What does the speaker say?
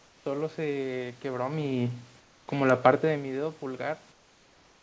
solo se quebró mi, como la parte de mi dedo pulgar